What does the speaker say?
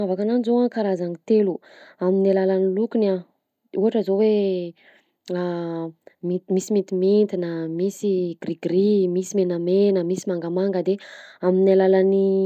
magnavaka ananjy zao karazagny telo: amin'ny alalan'ny lokony a, ohatra zao hoe mety misy mintimintina, misy gris-gris, misy menamena, misy mangamanga; de amin'ny alalan'ny